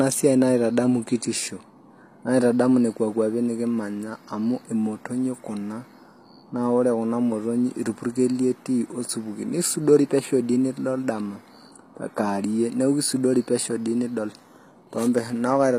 siai naitadamu kitisho naitadamu nekua kwapi nikimanya amu imotonyi Kuna naa ore Kuna motonyi naa irpurkeli etii osupuki nisudori pesho doi nidol dama ata kewarie neeku kisudori oleng pesho doi nidol . Neeku